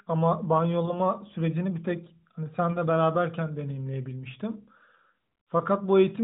ama banyolama sürecini bir tek hani senle beraberken deneyimleyebilmiştim. Fakat bu eğitim